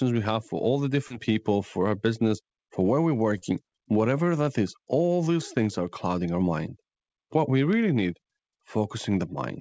we have for all the different people, for our business, for where we're working, whatever that is, all these things are clouding our mind. What we really need, focusing the mind.